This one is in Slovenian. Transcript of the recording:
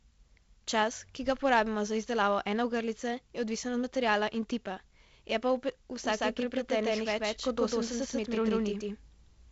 Čas, ki ga porabi za izdelavo ene ogrlice, je odvisen od materiala in tipa, je pa v vsaki prepletenih več kot osemdeset metrov niti.